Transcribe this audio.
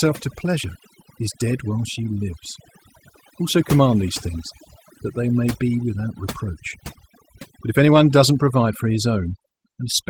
herself to pleasure is dead while she lives. Also command these things, that they may be without reproach. But if anyone doesn't provide for his own, and